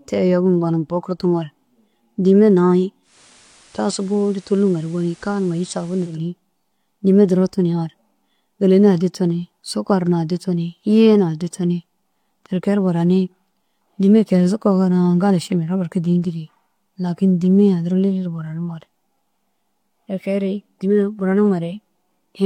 Te yobum gonum bo kurtumoore dîima nayĩ tasu bôli tûlumare goni kaa numa îyi sabunu tûliĩ dîima duro tuniyoore gîleni addi tuniĩ sukar na addi tuniĩ yiĩ na addi tuniĩ. Ti kee ru baraniĩ dîima keesu kogo na gali ši mura berke dîi dîri lakin dîima addi ra lili ru baranimoore. E ke ru dîima baranimare